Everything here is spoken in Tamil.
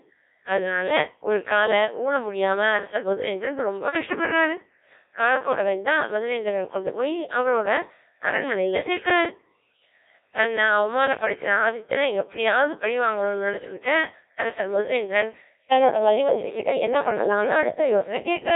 அதனால் ஒரு காலை ஊன முடியாமல் அரசர் மதுரேந்திரன் ரொம்ப கஷ்டப்படுறாரு கார்கோடகன் தான் மதுரேந்திரனை கொண்டு போய் அவரோட அரண்மனையில் சேர்க்குறாரு தன்னை அவமானப்படுத்தின ஆதித்தனை எப்படியாவது பழி வாங்கணும்னு நினச்சிக்கிட்ட அரசர் மதுரேந்திரன் தன்னோட மதிமந்திரிக்கிட்ட என்ன பண்ணலான்னு அடுத்த யோசனை கேட்குறாரு